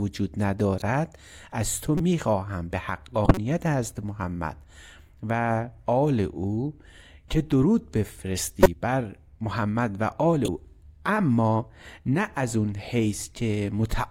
وجود ندارد از تو میخواهم به حقانیت حضرت محمد و آل او که درود بفرستی بر محمد و آل او اما نه از اون حیث که متعارف